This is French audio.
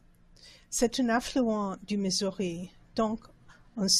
C'est un affluent du Missouri, donc un